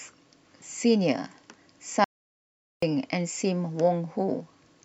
Senior Sun Xueling and Sim Wong Hoo